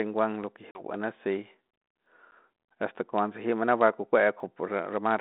nguang lo ke jiuk banasei hasta kuanse jiuk manaba kukue'e kujupu ra rama